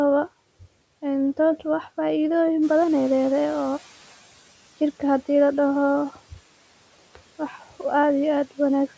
boo, tonta wax faidoyin badhan ayay ledahay oo jirka hadi ladohoo wax aad iyo aad uwagsan